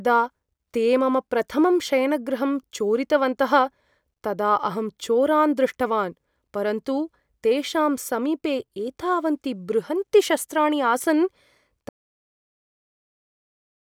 यदा ते मम प्रथमं शयनगृहं चोरितवन्तः तदा अहं चोरान् दृष्टवान्, परन्तु तेषां समीपे एतावन्ति बृहन्ति शस्त्राणि आसन्,